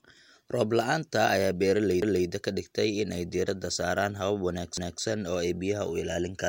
Roob la'aanta ayaa beeralayda ka dhigtay in ay diiradda saaraan habab wanaagsan oo ay biyaha u ilaalin